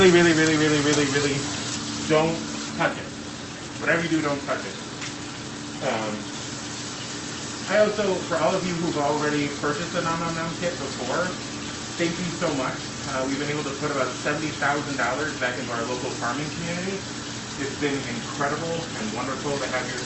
really, really, really, really, really don't touch it. Whatever you do, don't touch it. Um, I also, for all of you who've already purchased the Nom Nom Nom kit before, thank you so much. Uh, we've been able to put about $70,000 back into our local farming community. It's been incredible and wonderful to have your